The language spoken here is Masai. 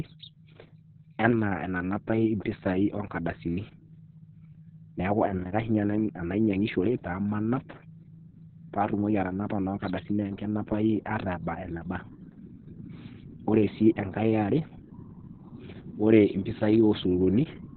enaa enanapai impisai oonkardasini. Neeku enaikash ninye anainyiangishore paamanap , paatumoki atanapa inoonkardasini amu kenapai ata eba eneba. Wore sii enkae eware, wore impisai oosururuni,